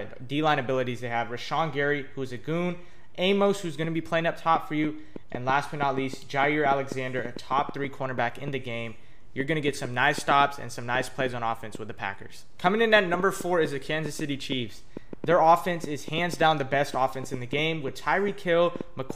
D line abilities they have. Rashan Gary, who's a goon. Amos, who's going to be playing up top for you. And last but not least, Jaire Alexander, a top three cornerback in the game you're going to get some nice stops and some nice plays on offense with the Packers. Coming in at number four is the Kansas City Chiefs. Their offense is hands down the best offense in the game with Tyreek Hill, Mecole